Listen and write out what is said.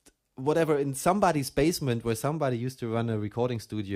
whatever in somebody's basement where somebody used to run a recording studio.